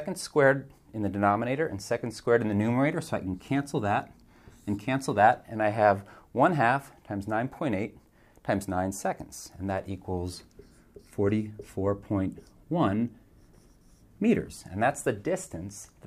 squared in the denominator and seconds squared in the numerator, so I can cancel that and cancel that, and I have 1 half times 9.8 times 9 seconds, and that equals 44.1 meters, and that's the distance that